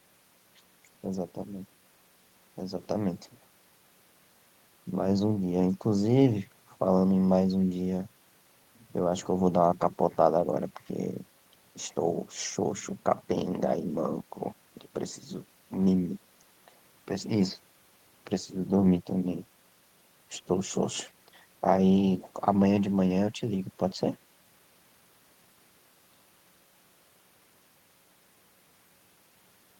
Exatamente, exatamente. Mais um dia. Inclusive, falando em mais um dia, eu acho que eu vou dar uma capotada agora, porque estou xoxo, capenga e manco. E preciso mimir. Preci- Isso, preciso dormir também. Estou xoxo. Aí, amanhã de manhã eu te ligo, pode ser?